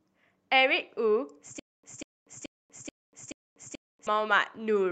Eric Khoo Se Mohamed Noor